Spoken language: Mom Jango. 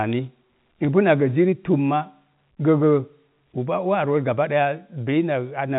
maani, npu nma ga ziri tumma, gəgə, bei ina an